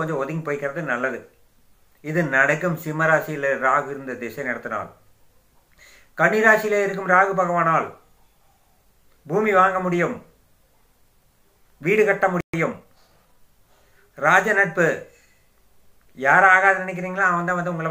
கொஞ்சம் ஒதுங்கி போய்க்கிறது நல்லது இது நடக்கும் சிம்மராசியில் ராகு இருந்த திசை நடத்தினால் கன்னிராசியிலே இருக்கும் ராகு பகவானால் பூமி வாங்க முடியும் வீடு கட்ட முடியும் ராஜ நட்பு யார் ஆகாது நினைக்கிறீங்களோ அவன் தான் வந்து உங்களை